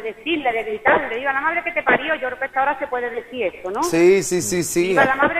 decirle, de gritarle. Digo, a la madre que te parió, yo creo que hasta ahora se puede decir esto, ¿no? Sí, sí, sí, sí. Digo, a la madre